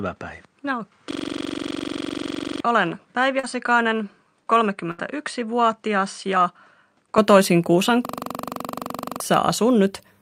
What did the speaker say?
hyvä päivä. No olen Päivi Asikainen, 31-vuotias ja kotoisin Kuusankoskelta, missä asun nyt